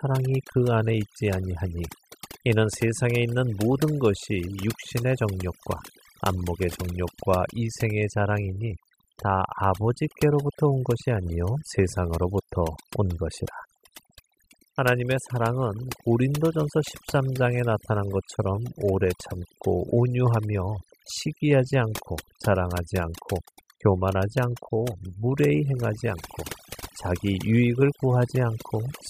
사랑이 그 안에 있지 아니하니 이는 세상에 있는 모든 것이 육신의 정욕과 안목의 정욕과 이생의 자랑이니 다 아버지께로부터 온 것이 아니요 세상으로부터 온 것이라. 하나님의 사랑은 고린도전서 13장에 나타난 것처럼 오래 참고 온유하며 시기하지 않고 자랑하지 않고 교만하지 않고 무례히 행하지 않고 자기 유익을 구하지 않고